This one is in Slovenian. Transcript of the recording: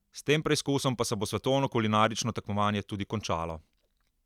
S tem preizkusom pa se bo svetovno kulinarično tekmovanje tudi končalo.